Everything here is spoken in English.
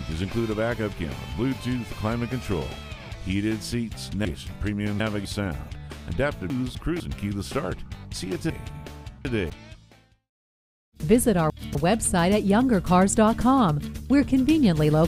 Features include a backup camera, Bluetooth climate control, heated seats, navigation, premium sound, adaptive cruise, and keyless start. See you today. Visit our website at youngercars.com. We're conveniently